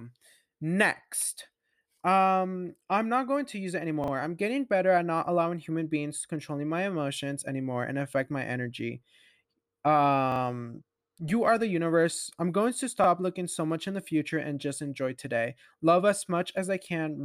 next um i'm not going to use it anymore i'm getting better at not allowing human beings to controlling my emotions anymore and affect my energy um you are the universe i'm going to stop looking so much in the future and just enjoy today love as much as i can